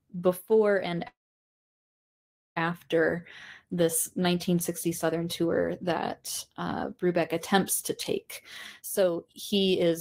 before and after this 1960 Southern tour that uh, Brubeck attempts to take. So he is